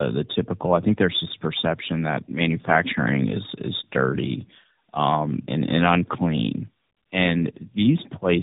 the typical, I think there's this perception that manufacturing is, is dirty um, and, and unclean. And these